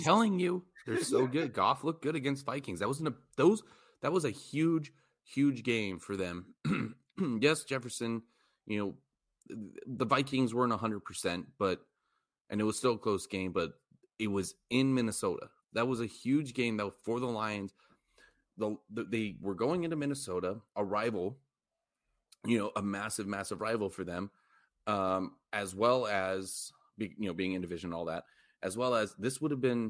telling you, they're so good. Goff looked good against Vikings. That wasn't a those that was a huge huge game for them. yes, Jefferson, you know, the Vikings weren't 100%, but, and it was still a close game, but it was in Minnesota. That was a huge game, though, for the Lions. The, the, they were going into Minnesota, a rival, you know, a massive, massive rival for them, um, as well as, you know, being in division and all that, as well as this would have been,